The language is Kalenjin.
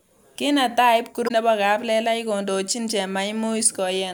Kinetai pkurui nebo kaplelach kondochin chemaimuc koyensa